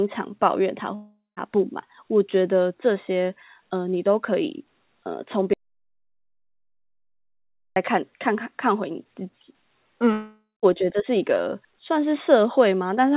常抱怨他，或不满。我觉得这些，呃，你都可以，呃，从别再看看看看回你自己，嗯我觉得这是一个算是社会吗？但是